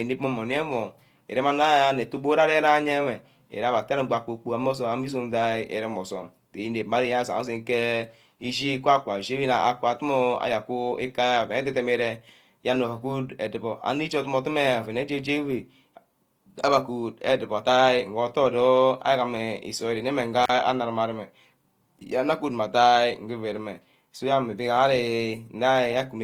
înep-nep mme nní or írem anor atubo arewe anor kpor kpork amesome amīzome ke írem orsome jenep mme arí kpor kpork ase ìshì kaku ashi atte aku îka kube oven ededem îre. abe agud edubor anor íshear nge anor agoat mma athai ngu ivv rumeh so meh ngarí